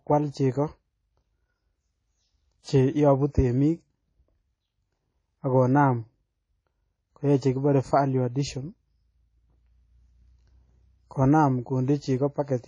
kwal cheko cheyobu temik ak konam koyai chekibore value addition, konam konde chekoo